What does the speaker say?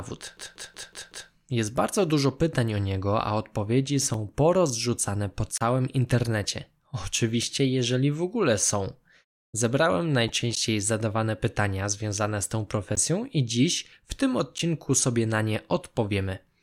zawód. Jest bardzo dużo pytań o niego, a odpowiedzi są porozrzucane po całym internecie. Oczywiście, jeżeli w ogóle są. Zebrałem najczęściej zadawane pytania związane z tą profesją i dziś w tym odcinku sobie na nie odpowiemy.